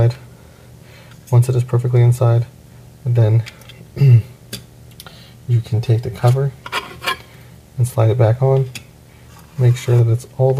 Once it is perfectly inside, then you can take the cover and slide it back on. Make sure that it's all the